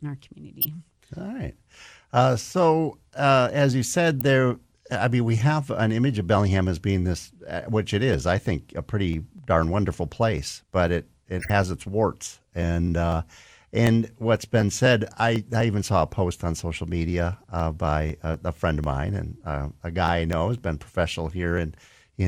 in our community. All right. Uh, so, uh, as you said, there. I mean, we have an image of Bellingham as being this, uh, which it is. I think a pretty darn wonderful place, but it it has its warts. And uh, and what's been said, I, I even saw a post on social media uh, by a, a, friend of mine and uh, a guy I know has been professional here in in